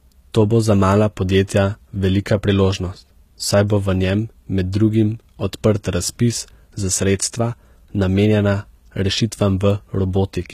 Ta bo za mala podjetja velika priložnost, saj bo v njem med drugim odprt razpis za sredstva, namenjena rešitvam v robotiki.